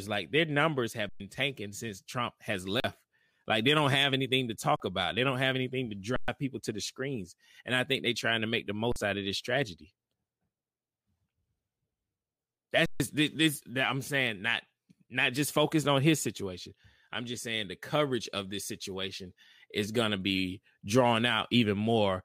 like their numbers have been tanking since Trump has left. Like they don't have anything to talk about. They don't have anything to drive people to the screens. And I think they're trying to make the most out of this tragedy. That's just this, this that I'm saying not not just focused on his situation. I'm just saying the coverage of this situation is going to be drawn out even more